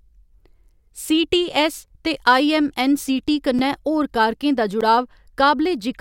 C. T. S. ते I. M. N. C. T. कन्नै होर कारकें दा जुड़ाव काबले